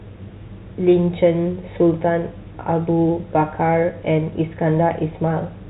Lin Chen Sultan Abu Bakar and Iskandar Ismail